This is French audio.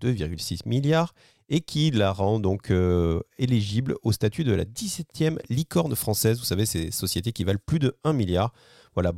2,6 milliards et qui la rend donc euh, éligible au statut de la 17e licorne française. Vous savez, ces sociétés qui valent plus de 1 milliard. Voilà,